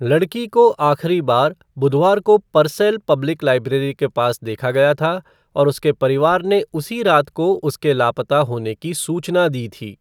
लड़की को आख़िरी बार बुधवार को पर्सेल पब्लिक लाइब्रेरी के पास देखा गया था और उसके परिवार ने उसी रात को उसके लापता होने की सूचना दी थी।